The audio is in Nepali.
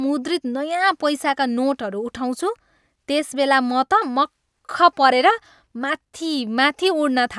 मुद्रित नयाँ पैसाका नोटहरू उठाउँछु त्यसबेल म त मख्ख परेर माथि माथि उड्न